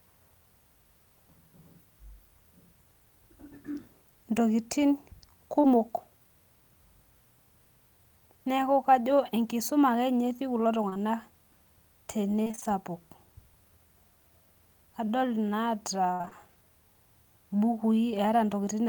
intokitin kumok neeku enkisuma akeninye etii kulo tung'anak sapuk adol ilooota ibukui